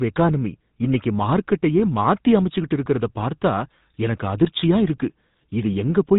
Economy இன்னிக்கு மார்கெட்டையே மாத்தி அமைச்சிகிட்டு இருக்கிறத பார்த்தா எனக்கு அதிர்ச்சியா இருக்கு! இது எங்க